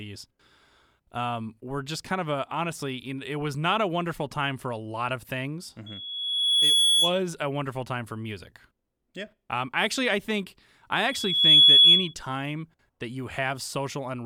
um, were just kind of a honestly it was not a wonderful time for a lot of things mm-hmm it was a wonderful time for music. Yeah. Um, actually, I think I actually think that any time that you have social